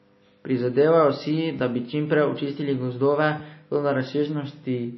Prizadevajo si, da bi čim prej očistili gozdove, toda razsežnosti